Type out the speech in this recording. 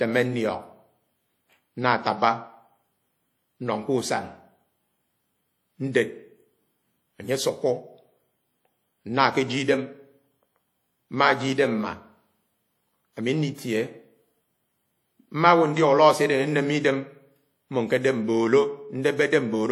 ntémé ñliok ññá tábá ñlóng ke ùsân ñdéd ánye sùkó nná ké jié idem̃ m̃má jie ìdém mmá, anu ññitie, monawó ñdiá úloasii àdé na àném ki idém m̃mó kédèp mbóló ñdébédép mbòló